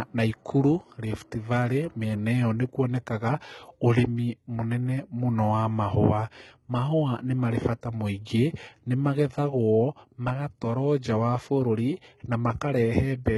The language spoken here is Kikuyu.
naikuru riftvalley mĩena ĩyo nĩ kũonekaga ũrĩmi mũnene wa mahũa. Mahũa nĩ marĩ bata mũingĩ, nĩmagethagwo magatwarwo njaa wa bũrũri na makarehe